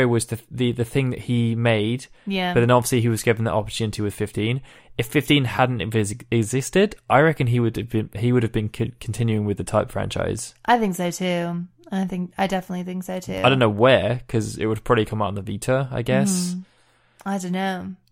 was the, the the thing that he made. Yeah. But then obviously he was given the opportunity with fifteen if 15 hadn't existed, I reckon he would have been he would have been continuing with the type franchise. I think so too. I think I definitely think so too. I don't know where because it would probably come out on the Vita, I hmm. guess. Mm. I don't know.